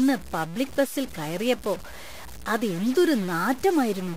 ഇന്ന് പബ്ലിക് ബസിൽ കയറിയപ്പോ അത് എന്തൊരു നാറ്റമായിരുന്നു.